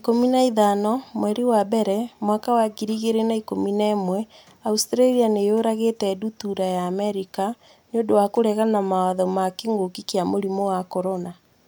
ikũmi na ithano mweri wa mbere mwaka wa ngiri igĩrĩ na ikũmi na ĩmweAustralia nĩ yũragĩte ndutura ya Amerika 'nĩ ũndũ wa kũregana mawatho ma kĩngũki kia mũrimũ wa CORONA